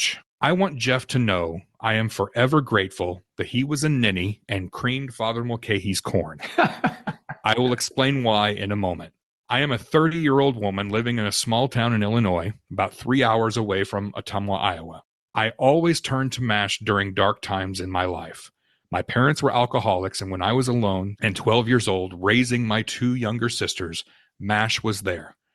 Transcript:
I want Jeff to know I am forever grateful that he was a ninny and creamed Father Mulcahy's corn. I will explain why in a moment. I am a 30 year old woman living in a small town in Illinois, about three hours away from Ottumwa, Iowa. I always turned to MASH during dark times in my life. My parents were alcoholics, and when I was alone and 12 years old, raising my two younger sisters, MASH was there.